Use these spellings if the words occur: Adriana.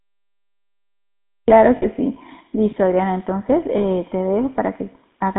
Claro que sí. Listo, Adriana. Entonces, eh, te dejo para que hagas